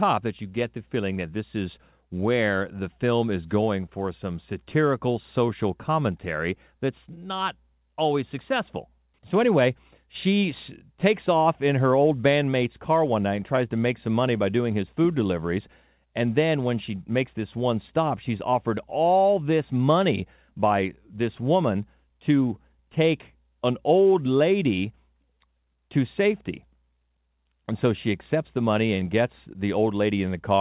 top that you get the feeling that this is where the film is going for some satirical social commentary that's not always successful. So, anyway, she takes off in her old bandmate's car one night and tries to make some money by doing his food deliveries. And then, when she makes this one stop, she's offered all this money by this woman to take an old lady to safety. And so she accepts the money and gets the old lady in the car,